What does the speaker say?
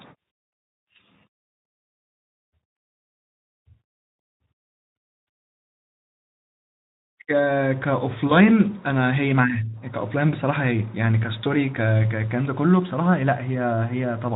كاوف لاين انا هي معاه كاوف لاين بصراحه هي يعني كستوري ك ك- الكلام ده كله بصراحه لا هي هي طبعا